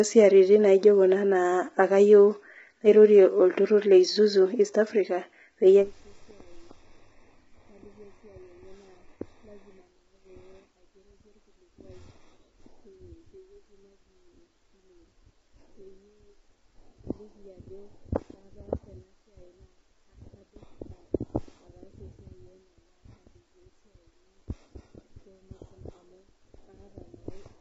tesiaritin naijo kuna na akayieu nairoriw olturur le isuzu east Africa